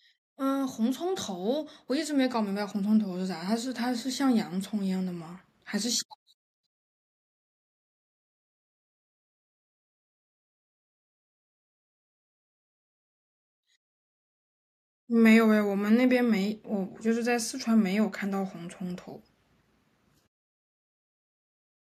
嗯，红葱头我一直没搞明白红葱头是啥，它是它是像洋葱一样的吗？还是？没有哎，我们那边没，我就是在四川没有看到红葱头。